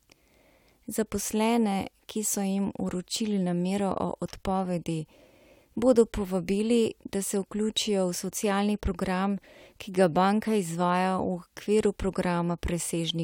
Zaposlene, ki so jim vročili namero o odpovedi, bodo povabili, da se vključijo v socialni program, ki ga banka izvaja v okviru programa presežnih